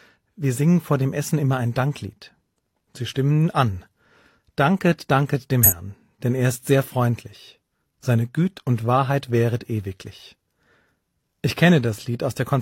wir singen vor dem Essen immer ein Danklied. Sie stimmen an. Danket, danket dem Herrn, denn er ist sehr freundlich. Seine Güte und Wahrheit wäret ewiglich. Ich kenne das Lied aus der